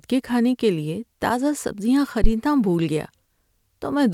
کے کھانے کے لیے تازہ سبزیاں خریدنا بھول گیا تو میں